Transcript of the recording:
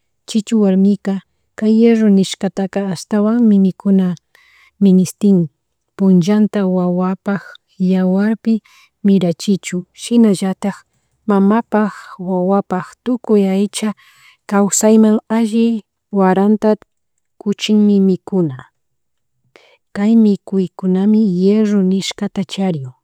chichu warmika kay hierro nishkataka ashwan mikuna ministin punllanta wawapak yaguarpi mirachuchun shinallatak mamapak wawapak tukuy aycha kayasay alli waranta kuchimi mikuna kay mi|kuykunami hierro nishkata charyn,